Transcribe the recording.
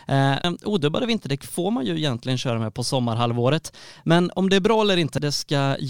odubbade vinterdäck får man ju egentligen köra med på sommarhalvåret. Men om det är bra eller inte, det ska